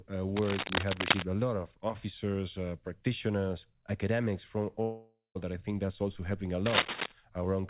uh, work, we had received a lot of officers, uh, practitioners, academics from all that I think that's also helping a lot our own